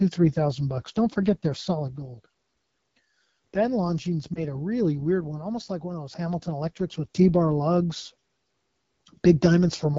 two, three thousand bucks. Don't forget they're solid gold. Then Longines made a really weird one, almost like one of those Hamilton electrics with T-bar lugs, big diamonds for